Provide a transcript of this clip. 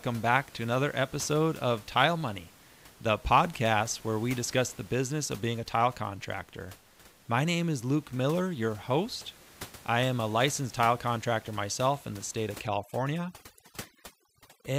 Welcome back to another episode of Tile Money, the podcast where we discuss the business of being a tile contractor. My name is Luke Miller, your host. I am a licensed tile contractor myself in the state of California.